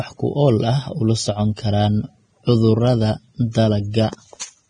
wax ku ool ah ula socon karaan cudurrada dalagga.